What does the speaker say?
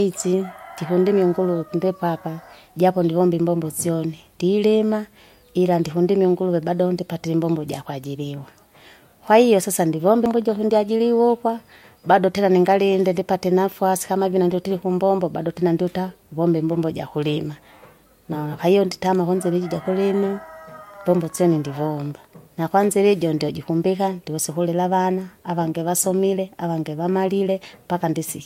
isaizi njikundimie unguruwe ukundipapa, japo ndivomba imbombo syone, ndilima, ila ndikundimye unguruve bado ndipate imbombo jakwajiriwa kwahiyo sasa ndivomba imbombo ijo kundiajiriwe ukwa bado tena ningalinde ndipate ndipate inafwasi kamavina nditiri kumbombo, bado tena ndiuta, kuvomba imbombo ijakulima nakwahiyo nditama kwanzira iji jakulima, imbombo syone ndivomba, nakwanzira ijo ndyojikumbika, ndikusikulila avana, avange vasomile, avange vamalile, mpaka ndisikie